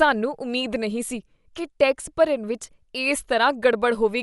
ਸਾਨੂੰ ਉਮੀਦ ਨਹੀਂ ਸੀ ਕੀ ਟੈਕਸ ਭਰਨ ਵਿਚ ਇਸ ਤਰ੍ਹਾਂ ਗੜਬੜ ਹੋਵੇਗੀ!